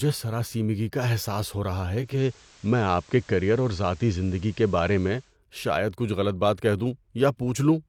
سراسیمگی کا احساس ہو رہا ہے کہ میں آپ کے کیریئر اور ذاتی زندگی کے بارے میں شاید کچھ غلط بات کہہ دوں یا پوچھ لوں۔